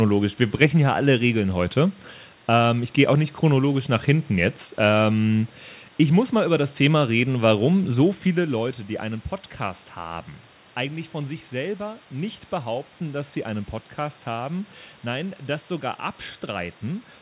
chronologisch. Wir brechen ja alle Regeln heute. Ähm, ich gehe auch nicht chronologisch nach hinten jetzt. Ähm, ich muss mal über das Thema reden, warum so viele Leute, die einen Podcast haben, eigentlich von sich selber nicht behaupten, dass sie einen Podcast haben, nein, das sogar abstreiten